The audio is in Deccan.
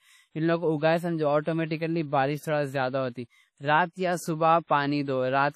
ان لوگ اگائے سمجھے، آٹومیٹکلی بارش تھوڑا زیادہ ہوتی، رات یا صبح پانی دو. رات